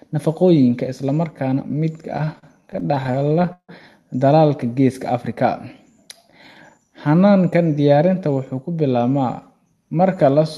nafagoyinka marka dalagka qeska africa, hanankan wuxu kubilabna, marka